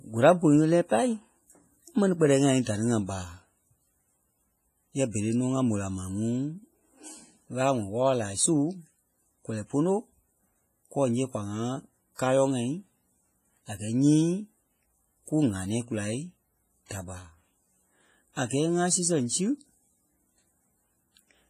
góraŋ buu ŋí é lɛ́ɛ pâi ŋa ḿɛni kpɛtɛɛ ŋai da ni ŋa ɓa nyɛɛ berei nɔ́ ŋa mó la maa ŋuŋ Ɣâla ŋɔ wala wala laai su, kɔlɔi pono kɔɔ ńyêei kwa ŋa káa-yɔɔ-ŋai a̍ gɛɛ nyii kú ŋa nɛ̃ɛ kulaa da ɓa a gɛɛ ŋa sii sɛŋ si;